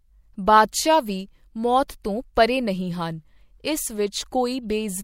ਬਾਦਸ਼ਾਹ ਵੀ ਮੌਤ ਤੋਂ ਪਰੇ ਨਹੀਂ ਹਨ ਇਸ ਵਿੱਚ ਕੋਈ ਬੇਇੱਜ਼ਤੀ